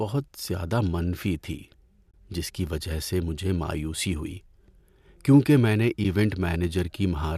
بہت زیادہ منفی تھی، جس کی وجہ سے مجھے مایوسی ہوئی کیونکہ میں نے ایونٹ مینیجر کی مہارت